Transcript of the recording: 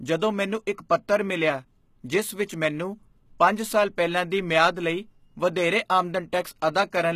ਜਦੋਂ ਮੈਨੂੰ ਇੱਕ ਪੱਤਰ ਮਿਲਿਆ ਜਿਸ ਵਿੱਚ ਮੈਨੂੰ ਪੰਜ ਸਾਲ ਪਹਿਲਾਂ ਦੀ ਮਿਆਦ ਲਈ ਵਧੇਰੇ ਆਮਦਨ ਟੈਕਸ ਅਦਾ ਕਰਨ